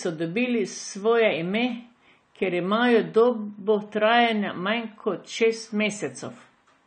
so dobili svoje ime, ker imajo dobo trajanja manj kot šest mesecev.